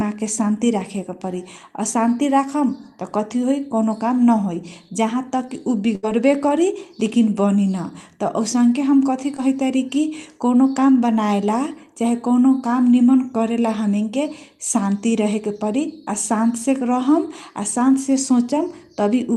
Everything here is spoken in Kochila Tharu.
दिमाग शान्त राखेके परी अशान्ति राखम त कति होइ कौनो काम नाहो करी लेकिन बनि त असंख्य हम कथी कहतारी कि कनो काम बनाएलासे चाहे कौन काम नियमन करेला हमिंग के शान्ति रहेके परी शान्त से रहम अशान्त से सोचम त भी उ